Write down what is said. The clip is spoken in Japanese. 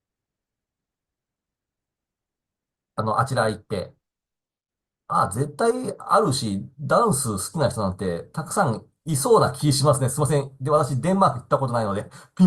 あの、あちら行って。あ、絶対あるし、ダンス好きな人なんてたくさんいそうな気しますね。すいません。で、私、デンマーク行ったことないので、ピ